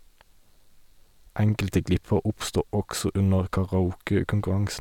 Enkelte glipper oppstod også under karaoke-konkurransen.